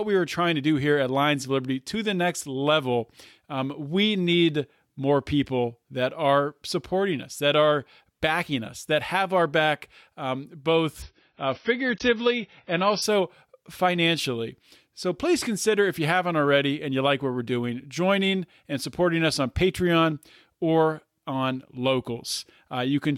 we were trying to do here at Lions of Liberty to the next level, um, we need more people that are supporting us, that are backing us, that have our back, um, both uh, figuratively and also financially. So please consider, if you haven't already and you like what we're doing, joining and supporting us on Patreon or on locals. Uh, you can